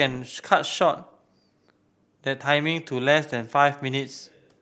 can cut short that timing to less than five minutes